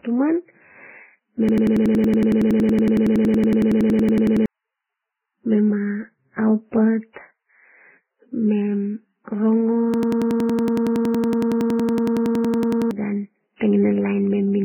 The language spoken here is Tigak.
tuman mema aupet, mem rongok tanik tang ina lain mem